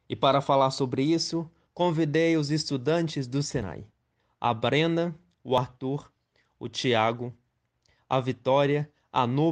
E para falar sobre isso, convidei os estudantes do Senai: a Brenda, o Arthur, o Tiago, a Vitória, a